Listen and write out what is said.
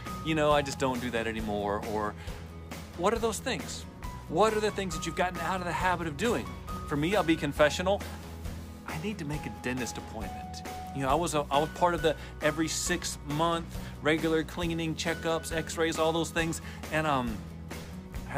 you know, I just don't do that anymore, or what are those things? What are the things that you've gotten out of the habit of doing? For me, I'll be confessional. I need to make a dentist appointment. You know, I was a, I was part of the every six month regular cleaning checkups, X-rays, all those things, and um, I